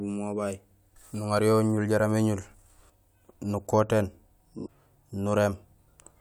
bumobay nuŋar yo uñul jaraam éñul nukotéén nurééém